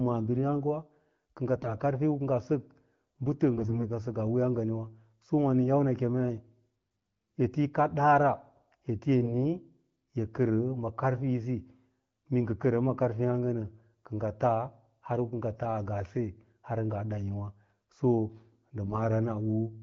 maabiriyààge wa, kɚ ngɚ taa karfi u kɚ ngɚ ngaa kàà ngɚ sɚk bɚu toɚ ngɚ ɚ ngɚ sɚkaa wiiyas nganiwà wa nɚn yau nɚ emei ete yi kad ɗara yi niiyi kɚr ma karfi’isi, mee ngɚ kɚrɚn ma karfiyààge nɚ, kɚ ngɚ taa, har ngɚ taa ngaa se har ngaa ɗaiyà nà so ndɚ marana u